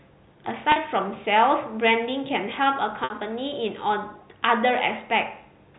aside from sales branding can help a company in on other aspects